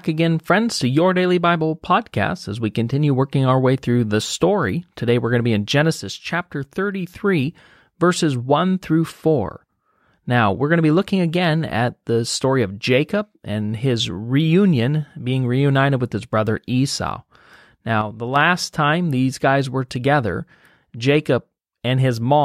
again, friends, to your Daily Bible Podcast as we continue working our way through the story. Today we're going to be in Genesis chapter 33, verses 1 through 4. Now, we're going to be looking again at the story of Jacob and his reunion, being reunited with his brother Esau. Now, the last time these guys were together, Jacob and his